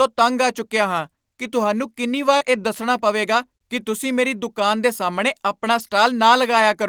ਤੋਂ ਤੰਗ ਆ ਚੁੱਕੀਆ ਹਾਂ ਕੀ ਤੁਹਾਨੂੰ ਕਿੰਨੀ ਵਾਰ ਇਹ ਦੱਸਣਾ ਪਵੇਗਾ ਕੀ ਤੁਸੀਂ ਮੇਰੀ ਦੁਕਾਨ ਦੇ ਸਾਹਮਣੇ ਆਪਣਾ ਸਟਾਲ ਨਾ ਲਗਾਇਆ ਕਰੋ?